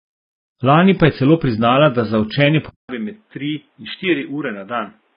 Lani pa je celo priznala, da za učenje porabi med tri in štiri ure na dan.